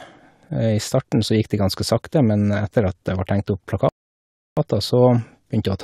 I starten så gikk det ganske sakte, men etter at det vart hengt opp plakater så begynte det å